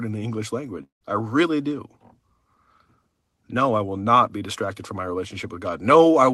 in the English language. I really do. No, I will not be distracted from my relationship with God. No, I